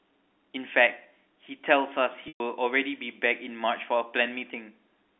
in fact he tells us he will already be back in March for a planned meeting